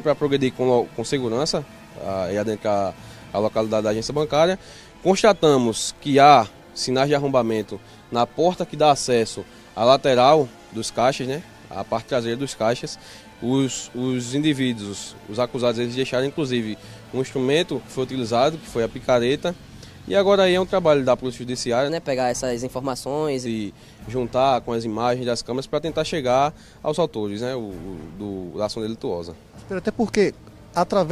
para progredir com, com segurança e adentrar a localidade da agência bancária. Constatamos que há sinais de arrombamento na porta que dá acesso à lateral dos caixas, né, à parte traseira dos caixas. Os, os indivíduos, os acusados, eles deixaram inclusive um instrumento que foi utilizado, que foi a picareta, e agora aí é um trabalho da Polícia Judiciária, né, pegar essas informações e juntar com as imagens das câmeras para tentar chegar aos autores, né, o, do, da ação delituosa. Até porque através